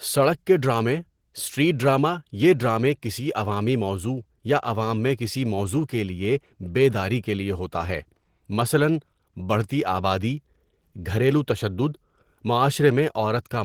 سڑک کے ڈرامے اسٹریٹ ڈراما یہ ڈرامے کسی عوامی موضوع یا عوام میں کسی موضوع کے لیے بے داری کے لیے ہوتا ہے مثلًا، بڑھتی آبادی، گھریلو تشدد، معاشرے میں عورت کا